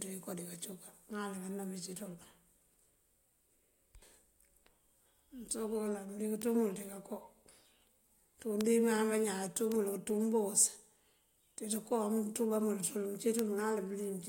yookáari káancoká ŋal káanëëm incíinţël. Mëësobela nëëŋ ngëëţúungul dí káancoká. Ti undiman bañaan, ţúungul ţú mbos, dí ţënko mëënţúumba mëëncíinţël ŋal pëlí,